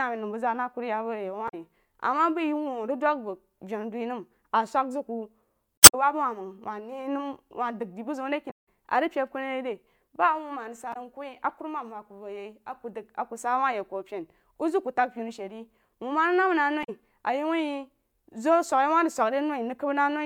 namma nəm bəg zaa na ku rig ya na bu yauwa re ama baiye wuu dəg bəg venu dui nəm a sug zəg ku wab wa məng wa nei nəm wa dəg de buziu a re keni peb ku naí re ba wuu ma rig sa dəg ku wuh a kurumam wah ku vo ye a ku dəg ku sa awah yəg ku a pen wuh zəg ku təg penu she re wuu wuh ma rig namma na noi a ye wuh zo səg wuh zəg səg re noí níg kəb na noi